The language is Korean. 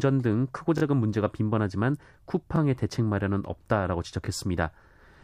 등 크고 작은 문제가 빈번하지만 쿠팡의 대책 마련은 없다라고 지적했습니다.